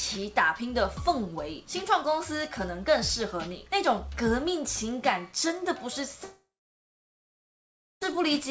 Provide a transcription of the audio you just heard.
起打拼的氛围，新创公司可能更适合你。那种革命情感真的不是三事不理